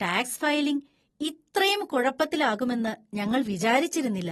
Tax filing ഇത്രയും കുഴപ്പത്തിലാകുമെന്ന് ഞങ്ങൾ വിചാരിച്ചിരുന്നില്ല!